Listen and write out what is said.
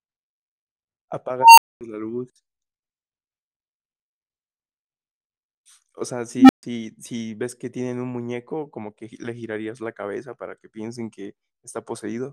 Apagas la luz. O sea, si, si, si ves que tienen un muñeco, como que gi- le girarías la cabeza para que piensen que está poseído.